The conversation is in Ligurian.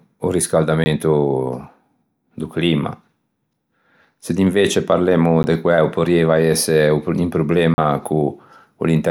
o riscaldamento do climma, se d'invece parlemmo de quæ o porrieiva ëse o problema ch'o